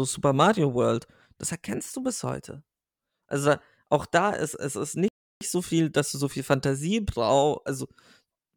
Super Mario World. Das erkennst du bis heute. Also auch da ist es ist nicht so viel, dass du so viel Fantasie brauchst, also